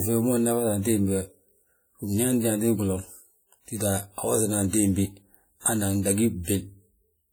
fe, fi ma fnafati antiimbi he, win yaanti yaantini gilo. Tita a wosina antiimbi, ana gdagí gwil,